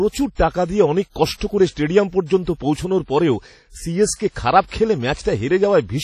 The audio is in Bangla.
প্রচুর টাকা দিয়ে অনেক কষ্ট করে স্টেডিয়াম পর্যন্ত পৌঁছনোর পরেও সিএসকে খারাপ খেলে ম্যাচটা হেরে যাওয়ায় ভীষণ